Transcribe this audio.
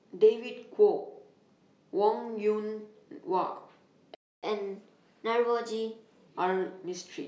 David Kwo Wong Yoon Wah and Navroji R Mistri